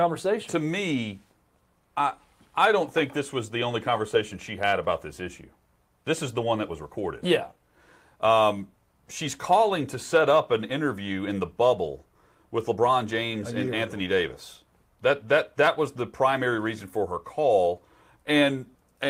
conversation. To me, I, I don't think this was the only conversation she had about this issue. This is the one that was recorded. Yeah. Um, she's calling to set up an interview in the bubble with LeBron James and Anthony that. Davis. That, that, that was the primary reason for her call. And,